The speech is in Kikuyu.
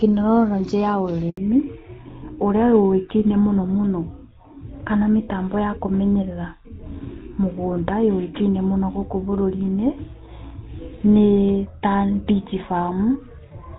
tekinoronjĩ ya ũrĩmi ĩrĩa yũĩkaine mũno mũno kana mĩtambo ya kũmenyerera mũgũnda yũĩkaine mũno gũkũ bũrũri-inĩ nĩ ta DigiFarm,